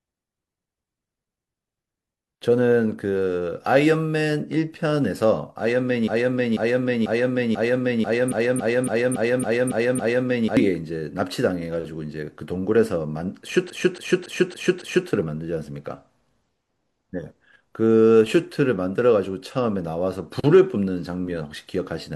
저는 그 아이언맨 1편에서 아이언맨이 무리에 이제 납치당해가지고 이제 그 동굴에서 만, 슈트를 만들지 않습니까? 네. 그 슈트를 만들어가지고 처음에 나와서 불을 뿜는 장면 혹시 기억하시나요?